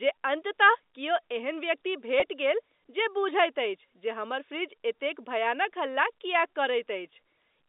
जे अन्ततः किओ एहन व्यक्ति भेटि गेल जे बुझैत अछि जे हमर फ्रिज एतेक भयानक हल्ला किएक करैत अछि,